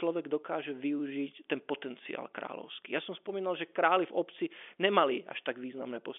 človek dokáže využiť ten potenciál kráľovský. Ja som spomínal, že králi v obci nemali až tak významné